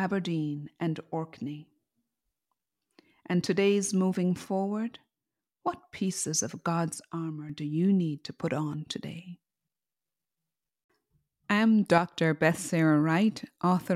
Aberdeen and Orkney. And today's moving forward, what pieces of God's armor do you need to put on today? I'm Dr. Beth Sarah Wright, author